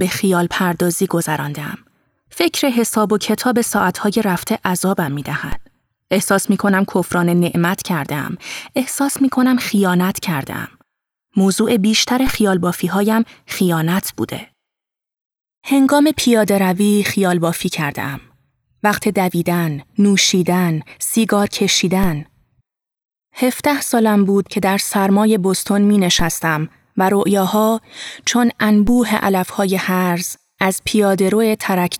به خیال پردازی گذراندم. فکر حساب و کتاب ساعتهای رفته عذابم می دهد. احساس می کنم کفران نعمت کردم. احساس می کنم خیانت کردم. موضوع بیشتر خیال بافی هایم خیانت بوده. هنگام پیاده روی خیال بافی کردم. وقت دویدن، نوشیدن، سیگار کشیدن. هفته سالم بود که در سرمای بستون می نشستم و رؤیاها چون انبوه علفهای هرز از پیاده روی ترکدار